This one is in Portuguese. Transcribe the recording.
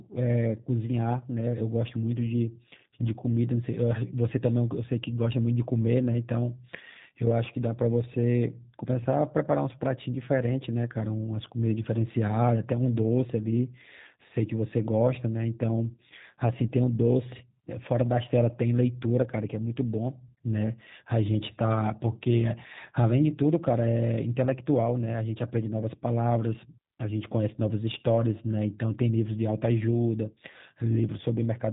é, cozinhar, né? Eu gosto muito de, de comida. Não sei, eu acho- você também, eu sei que gosta muito de comer, né? Então, Eu acho que dá para você começar a preparar uns pratinhos diferentes, né, cara? Umas comidas diferenciadas, até um doce ali. Sei que você gosta, né? Então, assim, tem um doce. Eh, Fora das telas tem leitura, cara, que é muito bom, né? A gente tá. Porque, além de tudo, cara, é intelectual, né? A gente aprende novas palavras. A gente conhece novas histórias, né? Então, tem livros de autoajuda, livros sobre mercado